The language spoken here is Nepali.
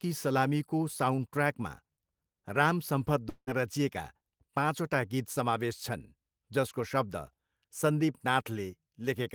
की सलामीको साउन्डट्र्याकमा राम सम्पथद्वारा रचिएका पाँचवटा गीत समावेश छन्, जसको शब्द सन्दिप नाथले लेखेका